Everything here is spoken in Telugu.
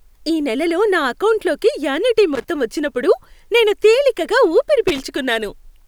ఈ నెలలో నా ఎకౌంటులోకి యాన్యుటీ మొత్తం వచ్చినప్పుడు నేను తేలికగా ఊపిరి పీల్చుకున్నాను.